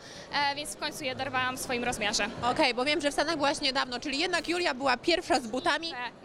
więc w końcu je dorwałam w swoim rozmiarze. Okej, okay, bo wiem, że w Stanach byłaś niedawno, czyli jednak Julia była pierwsza z butami?